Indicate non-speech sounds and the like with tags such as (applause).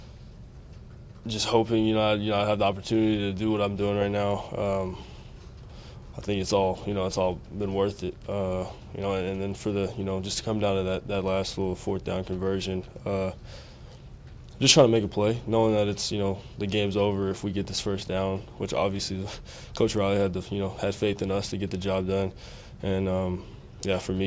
just hoping you know I, you know I have the opportunity to do what I'm doing right now. Um, I think it's all you know it's all been worth it. Uh, you know, and, and, then for the you know just to come down to that that last little fourth down conversion. Uh, just trying to make a play, knowing that it's you know the game's over if we get this first down, which obviously (laughs) Coach Riley had the you know had faith in us to get the job done, and um, yeah, for me